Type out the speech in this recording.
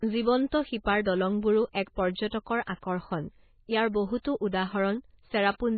জীৱন্ত শিপাৰ দলংবোৰো এক পৰ্য্যটকৰ আকৰ্ষণ, ইয়াৰ বহুতো উদাহৰণ চেৰাপুঞ্জীৰ